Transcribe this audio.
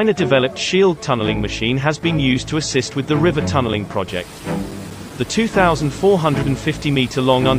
China-developed shield tunneling machine has been used to assist with the river tunneling project. The 2,450-meter-long